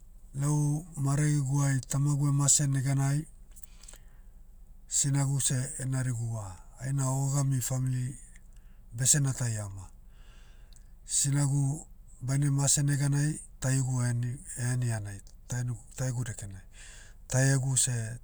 Lau maragiguai tamagu emase neganai, sinagu seh enariguva. Aina ogogami famli, besena tai ama. Sinagu, baine mase neganai, taihugu eheni- eheni hanai, tainug- taiugu dekenai. Taiagu seh-